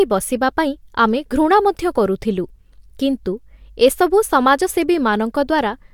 ବସିବା ପାଇଁ ଆମେ ଘୃଣା ମଧ୍ୟ କରୁଥିଲୁ କିନ୍ତୁ ଏସବୁ ସମାଜସେବୀମାନଙ୍କ ଦ୍ୱାରା